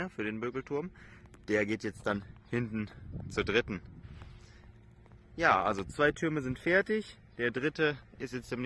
für den Bögelturm. Der geht jetzt dann hinten zur dritten. Ja, also zwei Türme sind fertig. Der dritte ist jetzt demnächst